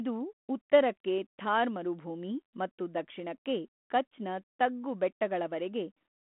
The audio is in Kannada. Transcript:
ಇದು ಉತ್ತರಕ್ಕೆ ಥಾರ್ ಮರುಭೂಮಿ ಮತ್ತು ದಕ್ಷಿಣಕ್ಕೆ ಕಚ್‌ನ ತಗ್ಗು ಬೆಟ್ಟಗಳವರೆಗೆ,